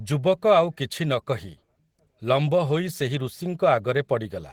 ଯୁବକ ଆଉ କିଛି ନକହି, ଲମ୍ବ ହୋଇ ସେହି ଋଷିଙ୍କ ଆଗରେ ପଡ଼ିଗଲା ।